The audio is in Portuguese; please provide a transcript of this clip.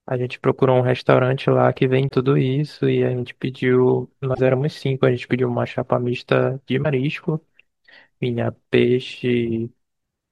A gente procurou um restaurante lá que vendia tudo isso e a gente pediu, nós éramos cinco, a gente pediu uma chapa mista de marisco, vinha peixe,